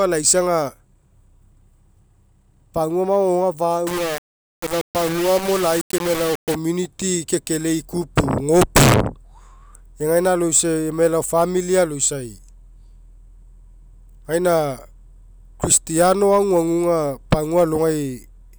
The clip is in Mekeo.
laisa aga pagua magogoga faiga, pagua mo lai kai emai elao community kekelei ikupu gopu. Egaina aloisai ami elao famili aloisai. Gaina christiano aguaguga pagua alogai